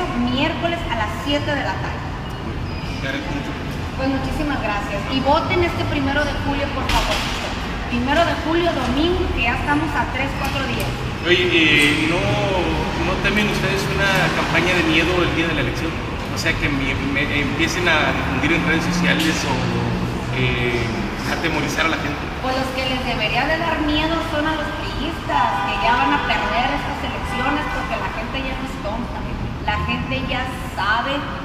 miércoles a las 7 de la tarde. Pues muchísimas gracias. Y voten este primero de julio, por favor. Primero de julio, domingo, que ya estamos a 3, 4 días. Oye, eh, ¿no, ¿no temen ustedes una campaña de miedo el día de la elección? O sea, que me, empiecen a difundir en redes sociales o eh, atemorizar a la gente. Pues los que les debería de dar miedo son a los priistas, que ya van a perder estas elecciones porque la gente ya no es tonta. La gente ya sabe